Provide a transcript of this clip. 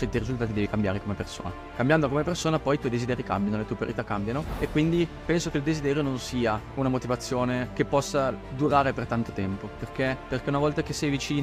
certi risultati devi cambiare come persona. Cambiando come persona poi i tuoi desideri cambiano, le tue priorità cambiano e quindi penso che il desiderio non sia una motivazione che possa durare per tanto tempo. Perché? Perché una volta che sei vicino,